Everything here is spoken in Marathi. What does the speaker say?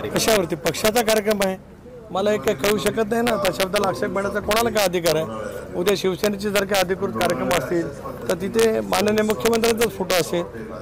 कशावरती पक्षाचा कार्यक्रम आहे मला एक काही कळू शकत नाही ना त्या शब्दाला आक्षेप घेण्याचा कोणाला काय अधिकार आहे उद्या शिवसेनेचे जर काही अधिकृत कार्यक्रम असतील तर तिथे माननीय मुख्यमंत्र्यांचाच फोटो असेल